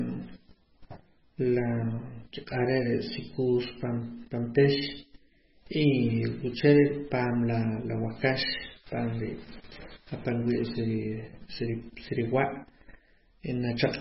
la nkiq'ar reh re' sikuus pan panpix y wiche' re' ripaam la la waakax paam re' apa' nwii' sirii sirii siriiwa' nachaq'aa